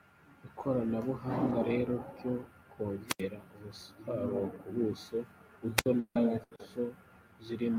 Ikoranabuhanga rero ryo kongera umusaruro ku buso buto nazo zirimo.